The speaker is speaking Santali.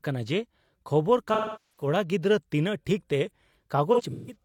ᱟᱠᱟᱱᱟ ᱡᱮ ᱠᱷᱚᱵᱚᱨ ᱠᱚᱲᱟ ᱜᱤᱫᱨᱟᱹ ᱛᱤᱱᱟᱹᱜ ᱴᱷᱤᱠ ᱛᱮ ᱠᱟᱜᱚᱡ ᱢᱤᱫ